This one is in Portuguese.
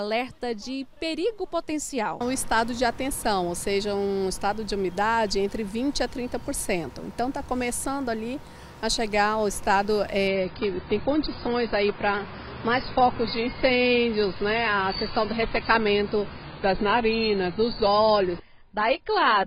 alerta de perigo potencial. Um estado de atenção, ou seja, um estado de umidade entre 20% a 30%. Então está começando ali a chegar ao estado é, que tem condições aí para mais focos de incêndios, né? a questão do ressecamento das narinas, dos olhos. Daí, claro,